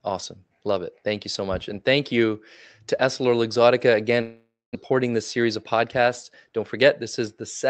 Awesome. Love it. Thank you so much. And thank you to Essilor Luxottica again supporting this series of podcasts. Don't forget, this is the